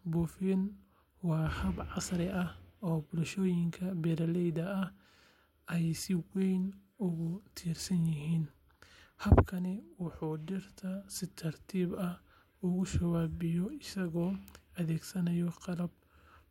buufin waa hab casri ah oo bulshooyinka beeralayda ahi ay si weyn ugu tiirsan yihiin. Habkani wuxuu dhirta si tartiib ah ugu shubaa biyo isagoo adeegsanaya qalab